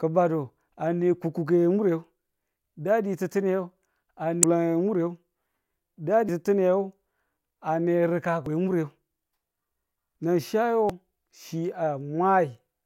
ki̱badu a ne kukkude we mure, dadi ti̱ttiniye a ne kulang we mure dadi ti̱ttiniye a ne rikakuwe mure nan chi ayo chi a mwa